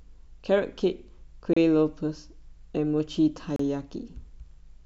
Carrot Cake Kueh Lopes and Mochi Taiyaki